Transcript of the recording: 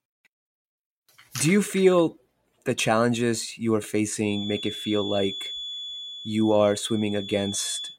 Do you feel the challenges you are facing make it feel like you are swimming against